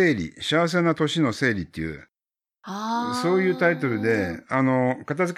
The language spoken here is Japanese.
理、幸せな年の整理っていう、あそういうタイトルで、あの、片付